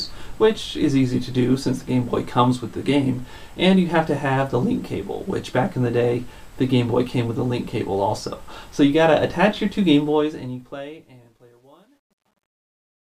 which is easy to do since the Game Boy comes with the game, and you have to have the link cable, which back in the day the Game Boy came with a link cable also. So you gotta attach your two Game Boys and you play, and player one is automatically Mario,